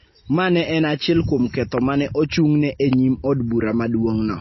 ma ne en achiel kuom ketho ma ne ochung�ne e nyim od bura maduong�no.